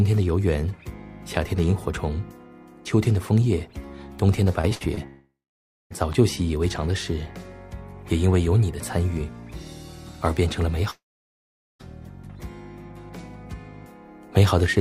天的游园，夏天的萤火虫，秋天的枫叶，冬天的白雪。早就习以为常的事，也因为有你的参与，而变成了美好美好的事